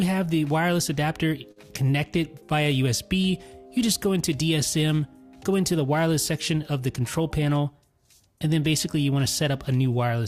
have the wireless adapter connected via USB, you just go into DSM, go into the wireless section of the control panel, and then basically you wanna set up a new wireless